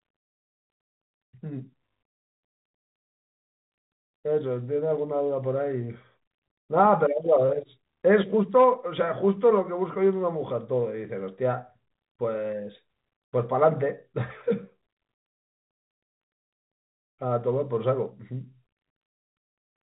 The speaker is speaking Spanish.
Mm. Eso, es, tiene alguna deuda por ahí. Nada, pero eso es, es justo, o sea, justo lo que busco yo en una mujer, todo. Y dices, hostia, pues, pues para adelante, a tomar por saco.